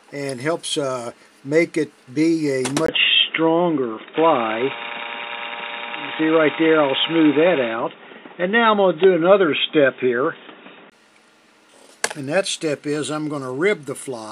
and helps uh, make it be a much stronger fly. You see right there, I'll smooth that out. And now I'm going to do another step here. And that step is I'm going to rib the fly